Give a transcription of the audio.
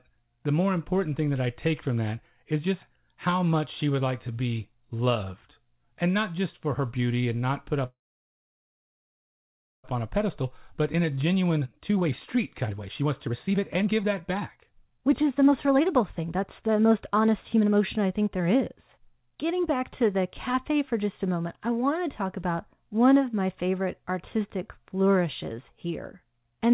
the more important thing that I take from that is just how much she would like to be loved and not just for her beauty and not put up on a pedestal, but in a genuine two way street kind of way. She wants to receive it and give that back. Which is the most relatable thing. That's the most honest human emotion I think there is. Getting back to the cafe for just a moment, I want to talk about one of my favorite artistic flourishes here. And